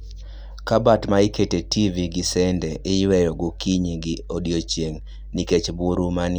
Kabat ma ikete tv gi sende iyweyo gokinyi gi odiechieng' nikech buru